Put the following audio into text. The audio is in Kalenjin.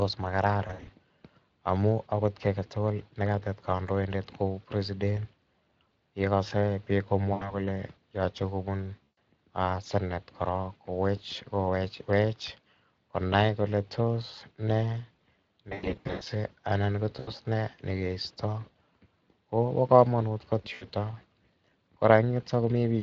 tos makararan amu agit kia age tugul ne katet kandoindet kou president ye kase piik komwae kole yache kopun piik senate korok kowech wech konai kole tos ne ne ketese anan ko tos ne ne kaistai. Ko pa kamanut kot yutok. Kora en yutok komi piik